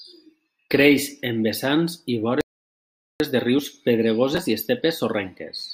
Creix en vessants i vores de rius pedregosos i estepes sorrenques.